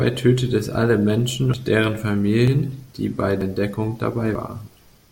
tötet es alle Menschen und deren Familien, die bei der Entdeckung dabei waren.